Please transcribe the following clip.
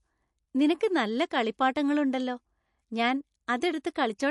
നിനക്ക് നല്ല കളിപ്പാട്ടങ്ങളുണ്ടല്ലോ. ഞാൻ അത് എടുത്ത് കളിച്ചോട്ടെ